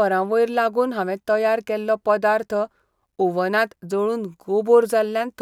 वरां वयर लागून हांवें तयार केल्लो पदार्थ ओव्हनांत जळून गोबोर जाल्ल्यान